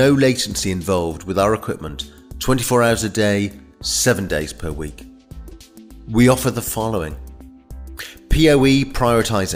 latency involved with our equipment 24 hours a day, 7 days per week. We offer the following PoE prioritizing,